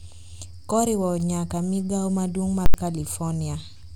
koriwo nyaka migao maduong’ mar Kalifornia,